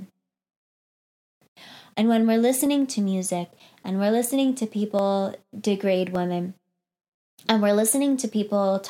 And when we're listening to music and we're listening to people degrade women, and we're listening to people